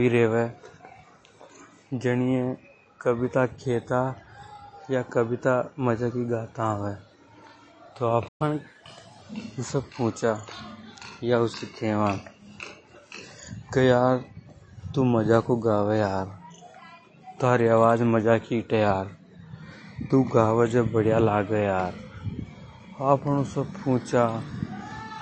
रेवे जनिए कविता मजाकी खेता या गाता आवे। तो आपन उसे पूंछा या खेवा के तू मजाकों गावे यार थारी आवाज मजाकी हिते यार। आपन उसे पूंछा